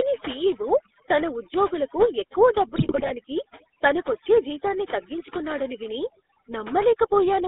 CEO తన ఉద్యోగులకు ఎక్కువ డబ్బు ఇవ్వడానికి తనకు వచ్చే జీతాన్ని తగ్గించుకున్నాడని విని నమ్మలేకపోయాను.